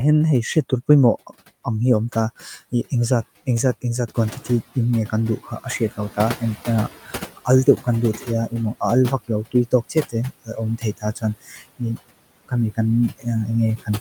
hen he setur pimo. Ang hi om ta. Ingzat, ingzat, ingzat quantiti inge kandu ha aset lau ta. Aldo kandu thea. Emo alvak lau tui tok tse te. Awen theita tson. Kami kan inge